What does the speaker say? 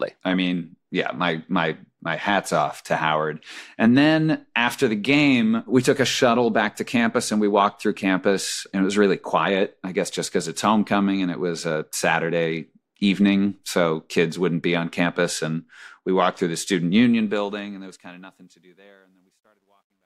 Yeah. I mean, yeah, my my my hats off to Howard. And then after the game, we took a shuttle back to campus and we walked through campus, and it was really quiet. I guess just because it's homecoming and it was a Saturday evening, so kids wouldn't be on campus and we walked through the student union building and there was kind of nothing to do there. And then we started walking by